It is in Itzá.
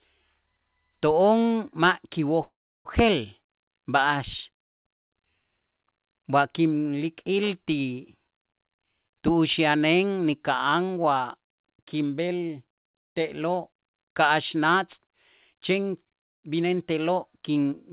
to'on ma' kiwojel b'a'ax kinlik'il ti tu'ux yanen näka'an wa kinb'el te'lo' ka'ax natz' chen b'ineen te'lo' kinlub'ul